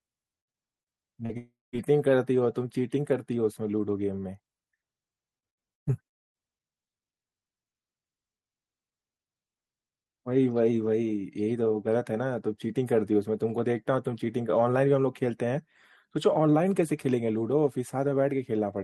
लेकिन चीटिंग करती हो तुम चीटिंग करती हो उसमें लूडो गेम में वही वही वही यही तो गलत है ना तुम चीटिंग करती हो उसमें तुमको देखता हूँ तुम चीटिंग ऑनलाइन भी हम लोग खेलते हैं सोचो ऑनलाइन कैसे खेलेंगे लूडो फिर साथ में बैठ के खेलना